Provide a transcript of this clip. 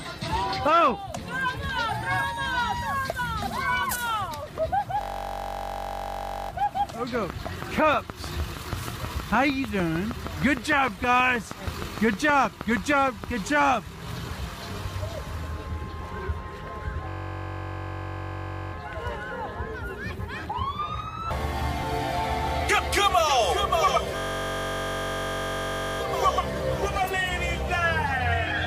Oh! Oh go. Cups. How you doing? Good job, guys. Good job. Good job. Good job. Come, come on. Come on. Come on, Come on.